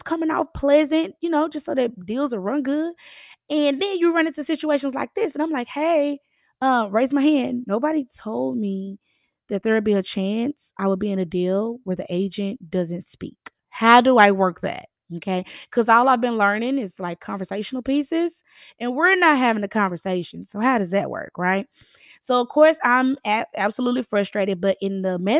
coming off pleasant, you know, just so that deals are run good. And then you run into situations like this and I'm like, "Hey, uh raise my hand. Nobody told me that there would be a chance I would be in a deal where the agent doesn't speak. How do I work that?" Okay. Because all I've been learning is like conversational pieces, and we're not having a conversation. So, how does that work? Right. So, of course, I'm a- absolutely frustrated, but in the